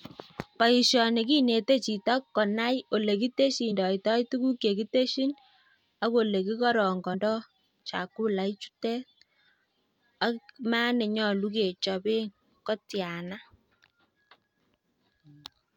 Boishoni kinete chito konai olekitesyindoito tuguuk chekitesyiin ak ole kikorongondoo chakula ichutet maat nenyolu kechoben kotiana